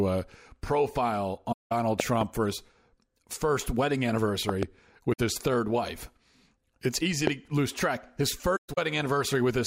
a profile on Donald Trump for his first wedding anniversary with his third wife. It's easy to lose track. His first wedding anniversary with his